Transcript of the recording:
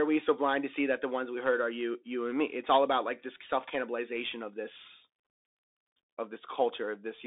are we so blind to see that the ones we hurt are you, you and me? It's all about like this self cannibalization of this of this culture, of this